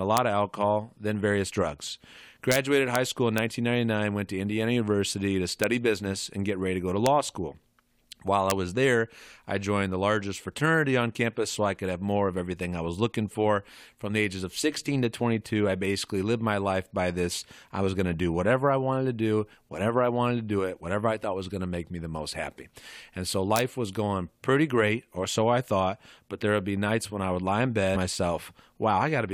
a lot of alcohol, then various drugs. Graduated high school in 1999, went to Indiana University to study business and get ready to go to law school. While I was there, I joined the largest fraternity on campus so I could have more of everything I was looking for. From the ages of 16 to 22, I basically lived my life by this. I was going to do whatever I wanted to do, whatever I wanted to do it, whatever I thought was going to make me the most happy. And so life was going pretty great, or so I thought, but there would be nights when I would lie in bed myself, wow, I got to be